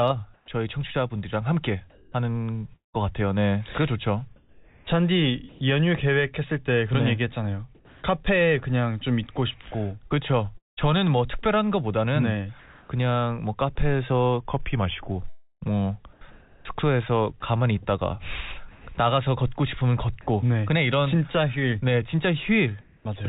저희 청취자분들이랑 함께 하는 것 같아요. 네 그게 좋죠. 잔디 연휴 계획했을 때 그런 네. 얘기했잖아요. 카페에 그냥 좀 있고 싶고. 그렇죠. 저는 뭐 특별한 것보다는 네. 그냥 뭐 카페에서 커피 마시고 뭐. 숙소에서 가만히 있다가 나가서 걷고 싶으면 걷고 네. 그냥 이런 진짜 휴일 네 진짜 휴일을 맞아요.